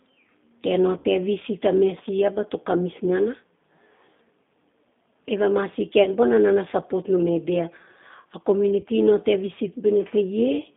tea nao tea visit a meha si aba to kamis nana, evo ama si kaen bono enana support nome`e bea, community nao tea visit bene tere